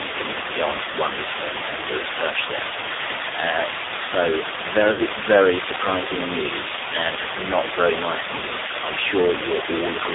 you can go onto the one list and, and do a search there. Uh, so, very, very surprising news and not very nice news. I'm sure you'll all